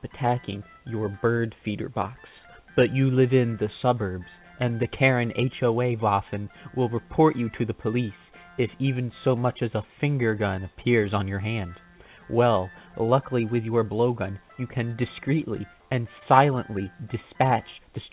attacking your bird feeder box, but you live in the suburbs, and the Karen HOA Waffen will report you to the police if even so much as a finger gun appears on your hand. Well, luckily with your blowgun, you can discreetly and silently dispatch the